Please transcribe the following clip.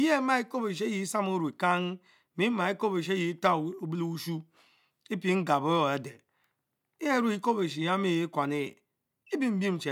elh ekabeshe eyie bes pramone kang, mie man ekubeshe eyie takh obey leuchu, epie ngabor ehh ades yeh ame exubeshe eyann ekuan ehh Eblembion Chie